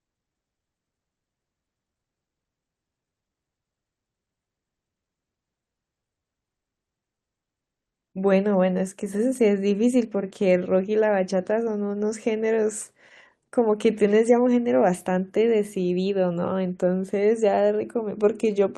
Bueno, bueno, es que eso sí es difícil porque el rock y la bachata son unos géneros como que tienes ya un género bastante decidido, ¿no? Entonces ya recomiendo, porque yo,